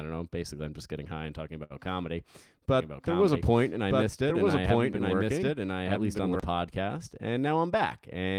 don't know. Basically, I'm just getting high and talking about comedy. But there was a point and I missed it, and I haven't been working, at least on the podcast. And now I'm back. And